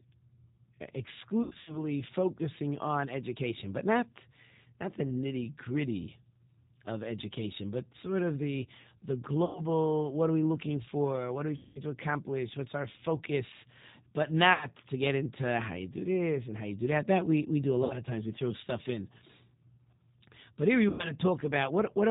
exclusively focusing on education, but not not the nitty gritty of education, but sort of the the global. What are we looking for? What are we to accomplish? What's our focus? But not to get into how you do this and how you do that. That we we do a lot times. We throw stuff in but here we talk about what what are